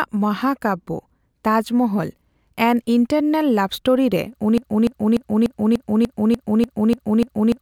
ᱢᱟᱦᱟᱠᱟᱵᱵᱚ ᱛᱟᱡᱢᱚᱦᱚᱞ ᱮᱱ internal love story ᱨᱮ ᱩᱱᱤ